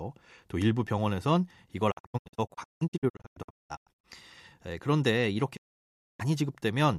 또 일부 병원에선 이걸 악용해서 과잉 진료를 하기도 합니다. 그런데 이렇게 많이 지급되면